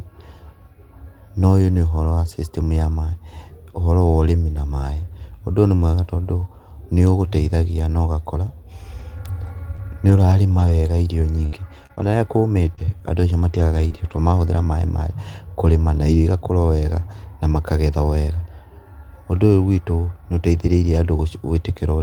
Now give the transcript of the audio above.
na ũyũ nĩ ũhoro wa system ya maĩ, ũhoro wa ũrĩmi na maĩ. Ũndũ ũyũ nĩ mwega tondũ nĩũgũteithagia na ũgakora, nĩũrarĩma wega irio nyingĩ. Ona rĩrĩa kũmĩte, andũ acio matiagaga irio, tondũ marahũthĩra maĩ maya kũrĩma na irio igakũra o wega na makagetha o wega. Ũndũ ũyũ gwitũ nĩũteithĩrĩirie andũ gwĩtĩkĩra